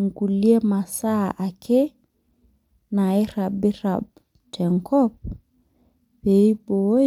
inkulie masaa ake nairabirab tenkop pee eibooyo